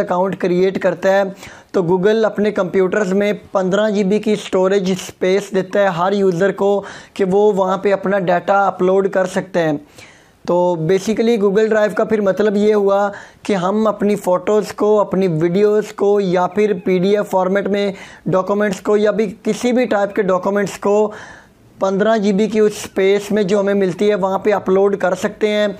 account create करता है तो गूगल अपने कंप्यूटर्स में पंद्रह जी की स्टोरेज स्पेस देता है हर यूज़र को कि वो वहाँ पर अपना डाटा अपलोड कर सकते हैं तो बेसिकली गूगल ड्राइव का फिर मतलब ये हुआ कि हम अपनी फ़ोटोज़ को अपनी वीडियोस को या फिर पीडीएफ फॉर्मेट में डॉक्यूमेंट्स को या भी किसी भी टाइप के डॉक्यूमेंट्स को पंद्रह जी की उस स्पेस में जो हमें मिलती है वहाँ पे अपलोड कर सकते हैं